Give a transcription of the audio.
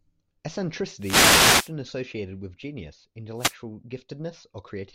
Eccentricity is often associated with genius, intellectual giftedness, or creativity.